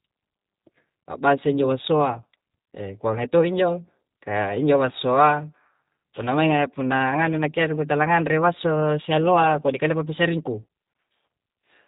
a basse injo wasoa koangae to injo, ka injo massoa punna'maya punna nganu nakea nu bara nganre masso shaloa kode pala pakusaringku.